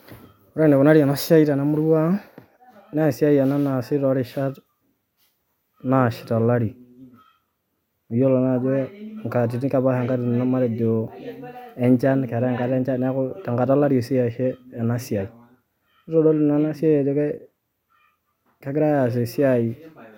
Ore enikunari ena siai tena murua aang' naa esiai ena naasi too rishat naashita olari amu iyiolo naa ajo nkatitin kepaasha nkatitin matejo enchan keetai enkata enchan, neeku tenkata olari oshi eesi ena siai. Itodolu naa ena siai ajo kegirai aas esiai